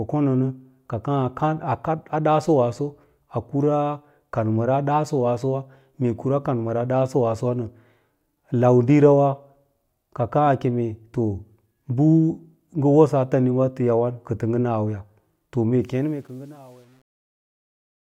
ɓɚ kononɚ ka kàà a kaaf, a kaɗ a ɗaasowaaso a kura kaumɚra a a ɗaasowaasowa mee kura kanmɚra a ɗaasowaason wa nɚ lau diirawa ka kàà a keme to bɚ ngɚ wosaa taniɓa tɚ yawan kɚtɚ ngɚ na auya to mee kêên kɚtɚ ngɚ na auya nɚ tunyàày